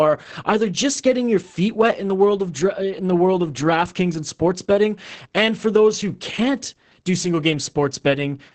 are either just getting your feet wet in the world of dra- in the world of DraftKings and sports betting, and for those who can't do single game sports betting,